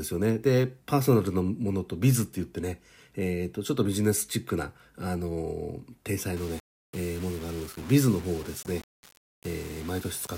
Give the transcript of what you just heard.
すよね。で、パーソナルのものとビズって言ってね、えっ、ー、と、ちょっとビジネスチックな、あのー、体裁のね、えー、ものがあるんですけど、ビズの方をですね、えー、毎年使っ